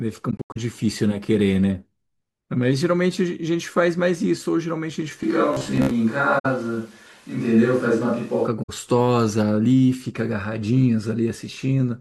Daí fica um pouco difícil, né? Querer, né? Mas geralmente a gente faz mais isso, ou geralmente a gente fica um cineminha em casa, entendeu? Faz uma pipoca gostosa ali, fica agarradinhas ali assistindo